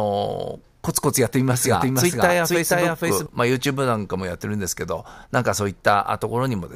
のー、コツコツやってみますが、Twitter や Facebook、まあ、YouTube なんかもやってるんですけど、なんかそういったところにもで